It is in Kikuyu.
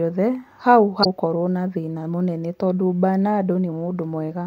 ogĩothe, hau hagũkorwo na thĩna mũnene tondũ Bernado nĩ mũndũ mwega